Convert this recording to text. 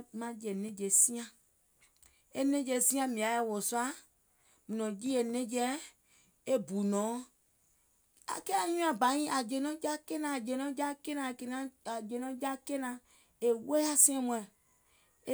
maŋ jè nɛ̀ŋje siaŋ, e nɛ̀ŋje siaàŋ mìŋ yɛɛ wòò sùà, mùŋ nɔ̀ŋ jììyè nɛ̀ŋje e bù nɔ̀ɔŋ. À kɛ anyùʋŋ nyaŋ bà nyiŋ àŋ jè nɔŋ ja kènaŋ, àŋ jè nɔŋ ja kènaŋ, àŋ jè nɔŋ ja kènaŋ, è wooyà sɛɛ̀iŋ mɔ̀ɛ̀. È